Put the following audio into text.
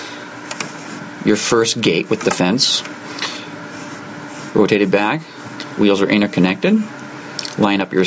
your first gate with the fence. Rotate it back. Wheels are interconnected. Line up your